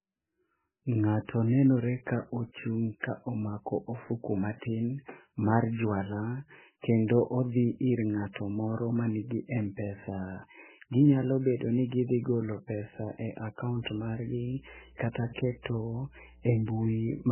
Ng'ato nenore ka ochung' ka omako ofuku matin mar juala, kendo odhi ir ng'ato moro manigi m-pesa. Ginyalo bedo ni gidhi golo pesa e akaont margi, kata keto embui